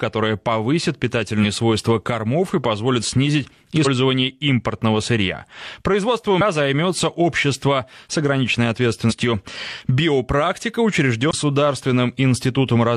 которая повысит питательные свойства кормов и позволит снизить использование импортного сырья. Производством займется общество с ограниченной ответственностью. Биопрактика, учрежденная негосударственным институтом